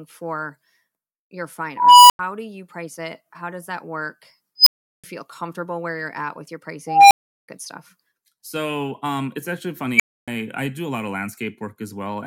for your fine How do you price it? How does that work? feel comfortable where you're at with your pricing, good stuff? So um, it's actually funny. I, I do a lot of landscape work as well,